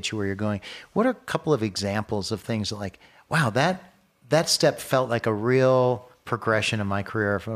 you where you're going. What are a couple of examples of things that like, wow, that that step felt like a real progression in my career, a